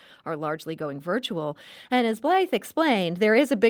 are largely going virtual. And as Blythe explained, there is a big